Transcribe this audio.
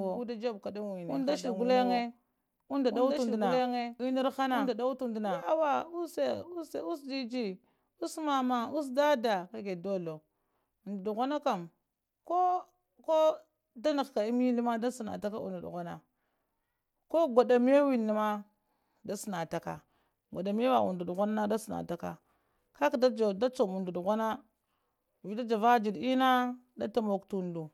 guɗa jebbe kad ungini ha ɗanguniwo unda shiddi gullen undada dawo tunɗana enna rahana jawa usshe usshe ussjiji uss mama uss ɗada kaggede dothowo undu ɗulana kam koh koh danali aka an milli ma da sanataka undu duhana koh gudda mewehama da sanataka gudda mewa undu ɗuha nama da sanataka kagga da chumowo unɗa duhana vita javaja tina ɗa tamoko tunɗu